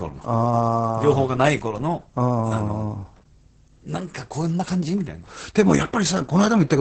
頃の情報がない頃のあのなんかこんな感じみたいなでもやっぱりさこの間も言ったけ